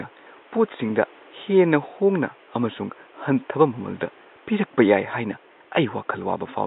ꯄꯣꯠꯁꯤꯡꯗ ꯍꯦꯟꯅ ꯍꯣꯡꯅ ꯑꯃꯁꯨꯡ ꯍꯟꯊꯕ ꯃꯃꯜꯗ ꯄꯤꯔꯛꯄ ꯌꯥꯏ ꯍꯥꯏꯅ ꯑꯩ ꯋꯥꯈꯜ ꯋꯥꯕ